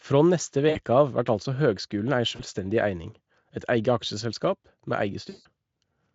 Frå neste veke av vert altså høgskulen ei sjølvstendig eining, eit eige aksjeselskap med eige